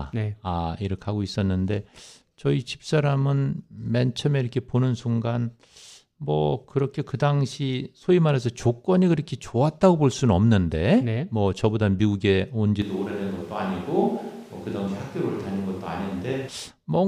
네. 아 이렇게 하고 있었는데 저희 집사람은 맨 처음에 이렇게 보는 순간 뭐 그렇게 그 당시 소위 말해서 조건이 그렇게 좋았다고 볼 수는 없는데 네. 뭐 저보다 미국에 온 지도 오래된 것도 아니고 뭐 그 당시 학교를 다닌 것도 아닌데 뭔가